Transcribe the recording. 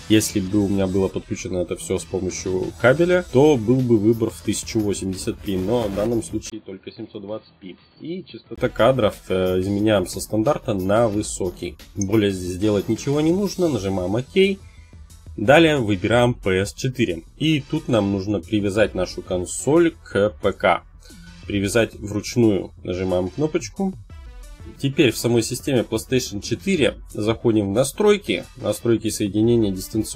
Если бы у меня было подключено это все с помощью кабеля, то был бы выбор в 1080p, но в данном случае только 720p. И частота кадров э, изменяем со стандарта на высокий. Более здесь делать ничего не нужно, нажимаем ОК. Далее выбираем PS4. И тут нам нужно привязать нашу консоль к ПК. Привязать вручную. Нажимаем кнопочку. Теперь в самой системе PlayStation 4 заходим в настройки, настройки соединения дистанционной